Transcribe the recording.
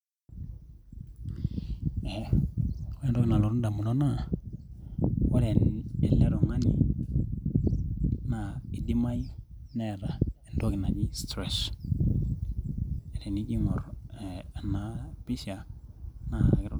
Ore entoki nalotu indamunot naa, ore ele tung'ani idimayu neeta entoki naji stress ashu tenijooaing'orr ee ena pisha naa